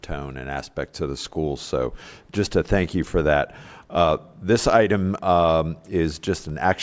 tone and aspect to the school. So, just a thank you for that. Uh, this item um, is just an action